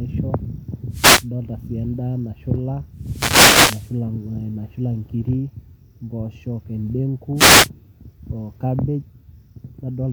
enaisho adolita sii endaa nashula, nashula inkirik ompoosho, endenku o cabbage nadolita